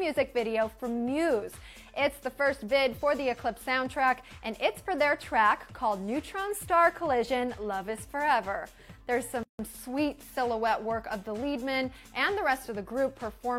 music video from Muse. It's the first bid for the Eclipse soundtrack, and it's for their track called Neutron Star Collision Love is Forever. There's some sweet silhouette work of the leadman and the rest of the group performing